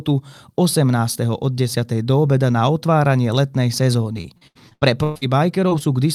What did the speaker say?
18. od 10. do obeda na otváranie letnej sezóny. Pre profi bajkerov sú k